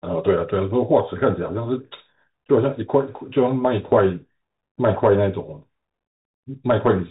啊，对啊，对啊，说化石看起来好像是就好像一块，就像麦块麦块那种麦块，你知